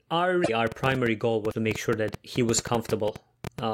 Our really our primary goal was to make sure that he was comfortable. Um,